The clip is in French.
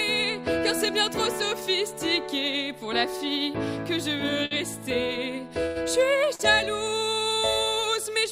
trop sophistiquée pour la fille que je veux rester. Je suis jalouse, mais je